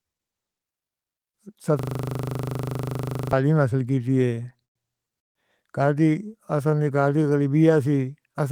ستر، تعلیم حاصل کیتی سی۔ گھر دی اصلی گلی دی غربت ایسی